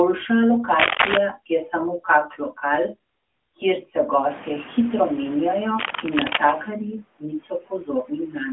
Boljša lokacija je samo kak lokal, kjer se gostje hitro menjajo in natakarji niso pozorni